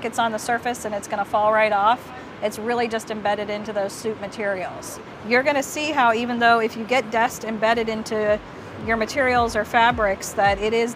it's on the surface and it's going to fall right off, it's really just embedded into those suit materials. You're going to see how even though if you get dust embedded into your materials or fabrics that it is